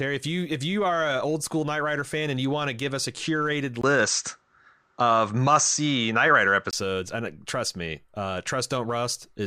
If you if you are an old school Knight Rider fan and you want to give us a curated list of must see Knight Rider episodes, and uh, trust me, uh, Trust Don't Rust is